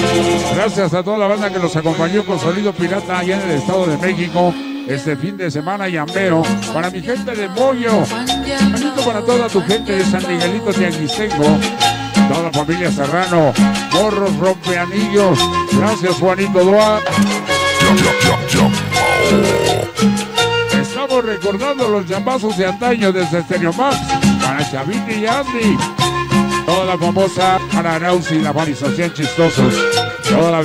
Gracias a toda la banda que nos acompañó con Sonido Pirata allá en el Estado de México este fin de semana y Yambero, para mi gente de Moyo, para toda tu gente de San Miguelito Tianguistengo, toda la familia Serrano, rompe Rompeanillos, gracias Juanito Duarte recordando los llamazos de antaño desde Stereo Max para Chavito y Andy. Toda la famosa y la familia organización chistosos. Toda la